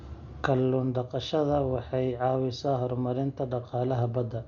Kallun daqashada waxay caawisaa horumarinta dhaqaalaha badda.